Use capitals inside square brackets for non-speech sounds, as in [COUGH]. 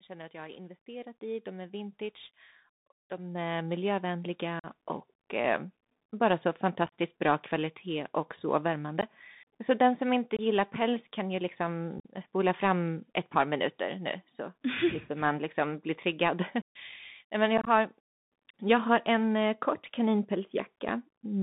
känner att jag har investerat i. De är vintage, de är miljövänliga och eh, bara så fantastiskt bra kvalitet och så värmande. Så den som inte gillar päls kan ju liksom spola fram ett par minuter nu så [LAUGHS] slipper man liksom bli triggad. Men jag har, jag har en eh, kort kaninpälsjacka med,